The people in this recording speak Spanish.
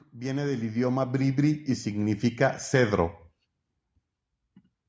viene del idioma bribri y significa cedro.